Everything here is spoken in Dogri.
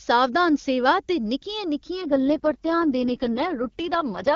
सावधान सेवा ते निक्कियें निक्कियें गल्लें पर ध्यान देने कन्नै रुट्टी दा मजा